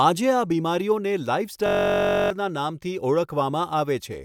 આજે આ બીમારીઓને લાઇફસ્ટાઇલ ડિસઑર્ડરના નામથી ઓળખવામાં આવે છે.